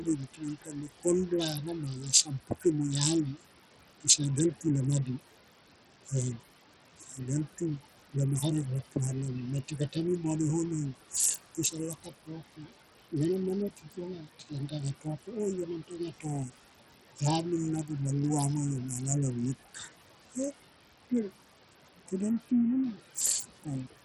ovem time mung kone kon bla na ma anga song poke au yali. Kese deltu lema di, se deltu lema horek va puanama mo tika ta mui mo ne ho son lakap toke mene mene tin tonga tison tanga to ke. Oh yo na tanga to lami na go mo nua mo yo mana lon mepka. Ke deltu nama ko